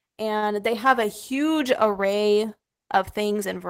and they have a huge array of things and